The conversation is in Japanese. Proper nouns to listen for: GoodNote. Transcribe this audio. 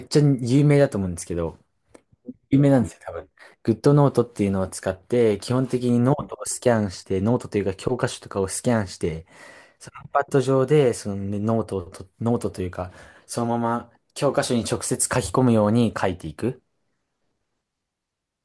っちゃ有名だと思うんですけど、有名なんですよ、多分。GoodNote っていうのを使って、基本的にノートをスキャンして、ノートというか教科書とかをスキャンして、その iPad 上で、そのねノートをと、ノートというか、そのまま教科書に直接書き込むように書いていく。